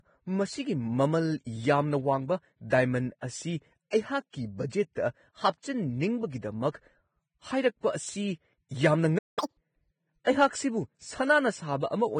ꯃꯁꯤꯒꯤ ꯃꯃꯜ ꯌꯥꯝꯅ ꯋꯥꯡꯕ ꯗꯥꯏꯃꯟ ꯑꯁꯤ ꯑꯩꯍꯥꯛꯀꯤ ꯕꯖꯦꯠꯇ ꯍꯥꯞꯆꯤꯟꯅꯤꯡꯕꯒꯤꯗꯃꯛ ꯍꯥꯏꯔꯛꯄ ꯑꯁꯤ ꯌꯥꯝꯅ ꯉꯛꯏ ! ꯑꯩꯍꯥꯛꯁꯤꯕꯨ ꯁꯅꯥꯅ ꯁꯥꯕ ꯑꯃ